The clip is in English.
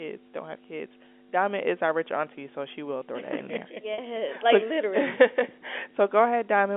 kids, don't have kids. Diamond is our rich auntie, so she will throw that in there. yeah, like literally. so go ahead, Diamond.